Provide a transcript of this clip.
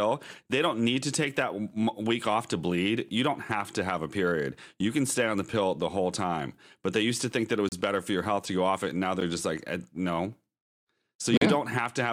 pill. They don't need to take that week off to bleed. You don't have to have a period. You can stay on the pill the whole time. But they used to think that it was better for your health to go off it, and now they're just like, no. So you yeah. don't have to have